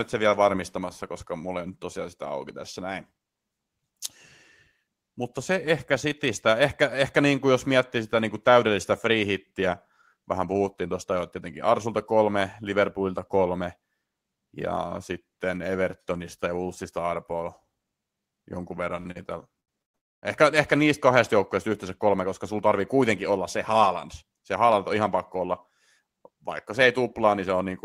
nyt se vielä varmistamassa, koska mulla ei nyt tosiaan sitä auki tässä näin. Mutta se ehkä sitistä, ehkä, ehkä niin kuin jos miettii sitä niin kuin täydellistä free hittiä, vähän puhuttiin tuosta jo tietenkin Arsulta kolme, Liverpoolilta kolme, ja sitten Evertonista ja Wolvesista Arpoa jonkun verran niitä. Ehkä, ehkä niistä kahdesta joukkueesta yhteensä kolme, koska sulla tarvii kuitenkin olla se Haaland se Haaland on ihan pakko olla, vaikka se ei tuplaa, niin se on niin